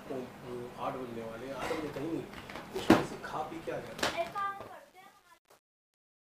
तो आठ बजने वाले आठ बजे कहीं नहीं कुछ खा पी के आ जाए एक काम करते हैं वहाँ चलते ही आगे तो